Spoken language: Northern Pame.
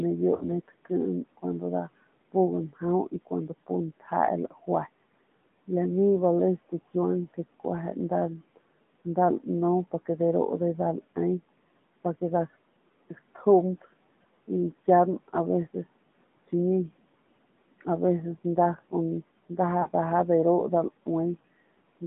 nda jus kuandu nda nes pu ganjau y nda pu ntjee lajue lami bale stikiuang ke kueje nda lanu pa ke de ru nda lae y pa ke nda gatjump y kian aveces ndaja de ru nda laue